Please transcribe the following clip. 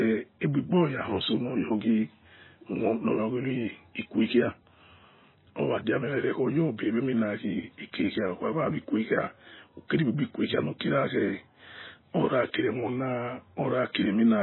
he aigbe oya isosome yo ughe ure aighoi ikue khan oide or lure rekha oyo abe rekha rekha ikhue kere abeghi iukhue kha ora kiri emona